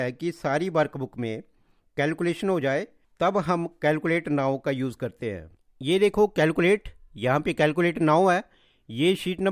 हैं कि सारी वर्कबुक में कैलकुलेशन हो जाए तब हम कैलकुलेट नाउ का यूज़ करते हैं ये देखो कैलकुलेट यहाँ पे कैलकुलेट नाउ है ये शीट